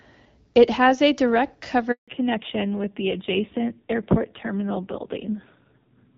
It has a direct covered connection with the adjacent airport terminal building.